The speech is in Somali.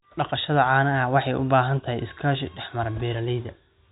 Dhaqashada caanaha waxay u baahan tahay iskaashi dhexmara beeralayda.